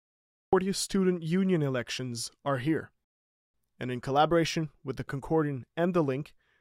Concordia Student Union elections are here, and in collaboration with the Concordian and the Link,